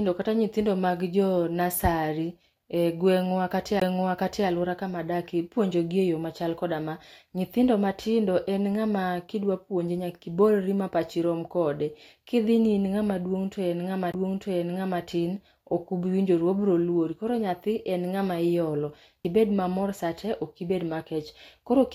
kata nyithindo mag jo nursery e gweng'wa kata e alwora kama adakie ipuonjogi e yo machal koda ma. Nyithindo matindo en ng'ama kidwa puonje nyaka ibolri ma pachi rom kode. Kidhi ni in ng'ama duong' to en ng'ama tin, ok ubiwinjoru obro luori. Koro nyathi en ng'ama iolo. ibed mamor sate, ok ibed makech. Koro